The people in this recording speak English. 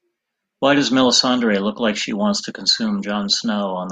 Why does Melissandre look like she wants to consume Jon Snow on the